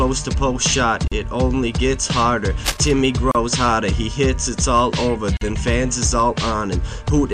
Close to post shot, it only gets harder. Timmy grows hotter, he hits, it's all over. Then fans is all on him, hooting